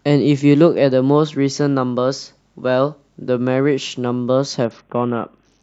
and if you look at the most recent numbers well the marriage numbers have gone up